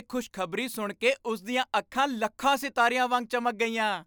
ਖੁਸ਼ ਖਬਰੀ ਸੁਣ ਕੇ ਉਸ ਦੀਆਂ ਅੱਖਾਂ ਲੱਖਾਂ ਸਿਤਾਰਿਆਂ ਵਾਂਗ ਚਮਕ ਗਈਆਂ।